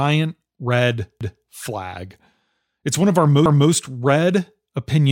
red flag. It's one of our most read opinion